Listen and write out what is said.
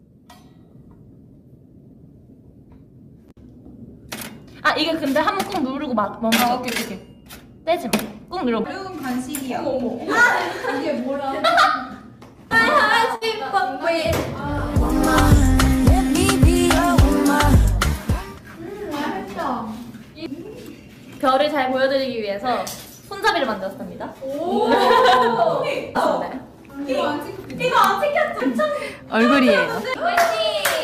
아, 이거 근데 한 번 꾹 누르고 막 멈춰. 아, 오케이. 오케이. 빼지 마꾹 눌러 어운 간식이야 아, 이게 뭐라 아, 음, 별을 잘 보여드리기 위해서 손잡이를 만들었습니다 오 네. 이거 안 찍혔죠? 얼굴이에요